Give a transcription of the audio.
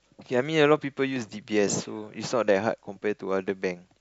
okay I mean a lot of people use d_b_s so it's not that hard compared to other bank